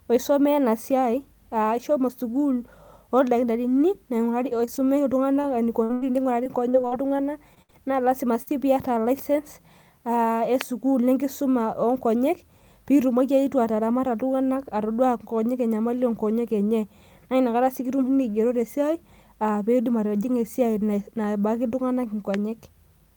isomeya enasiaai aaishomo sukul ooldokitarini loing'uraa inkonyek , naa ilasima sii pee iyata license ,enkisuma oonyek pee itumoki atodua ikonyek oltung'ank.